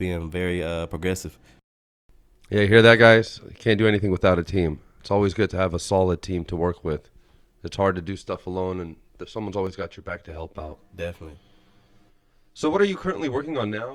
being very uh, progressive yeah you hear that guys you can't do anything without a team it's always good to have a solid team to work with it's hard to do stuff alone and someone's always got your back to help out definitely so what are you currently working on now